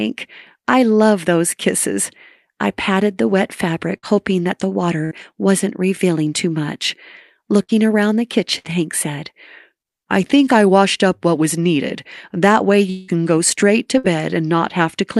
Hank. I love those kisses. I patted the wet fabric, hoping that the water wasn't revealing too much. Looking around the kitchen, Hank said, I think I washed up what was needed. That way you can go straight to bed and not have to clean